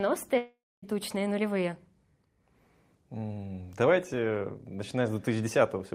90-е тучные нулевые? Давайте, начиная с 2010-го, все